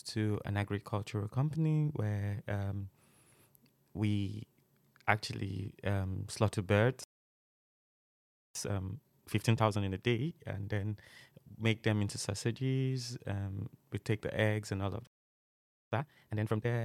to an agricultural company where um, we actually um, slaughter birds, um, 15,000 in a day, and then make them into sausages. Um, we take the eggs and all of that. And then from there,